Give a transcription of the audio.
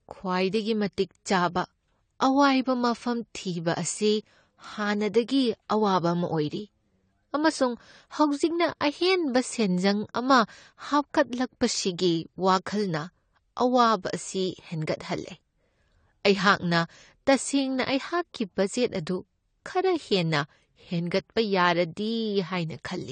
ꯈ꯭ꯋꯥꯏꯗꯒꯤ ꯃꯇꯤꯛ ꯆꯥꯕ ꯑꯋꯥꯏꯕ ꯃꯐꯝ ꯊꯤꯕ ꯑꯁꯤ ꯍꯥꯟꯅꯗꯒꯤ ꯑꯋꯥꯕ ꯑꯃ ꯑꯣꯏꯔꯤ, ꯑꯃꯁꯨꯡ ꯍꯧꯖꯤꯛꯅ ꯑꯍꯦꯟꯕ ꯁꯦꯟꯖꯪ ꯑꯃ ꯍꯥꯞꯈꯠꯂꯛꯄꯁꯤꯒꯤ ꯋꯥꯈꯜꯅ ꯑꯋꯥꯕ ꯑꯁꯤ ꯍꯦꯟꯒꯠꯍꯜꯂꯦ ꯫ ꯑꯩꯍꯥꯛꯅ ꯇꯁꯦꯡꯅ ꯑꯩꯍꯥꯛꯀꯤ ꯕꯖꯦꯠ ꯑꯗꯨ ꯈꯔ ꯍꯦꯟꯅ ꯍꯦꯟꯒꯠꯄ ꯌꯥꯔꯗꯤ ꯍꯥꯏꯅ ꯈꯜꯂꯤ